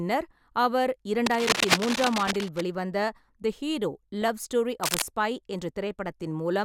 பின்னர் அவர் இரண்டாயிரத்து மூன்றாம் ஆண்டில் வெளிவந்த the hero love story of a spy என்ற திரைப்படத்தின் மூலம்